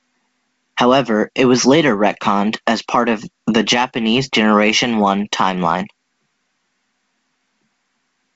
However, it was later retconned as part of the Japanese Generation One timeline.